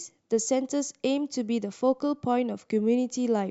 the centres aim to be the focal point of community life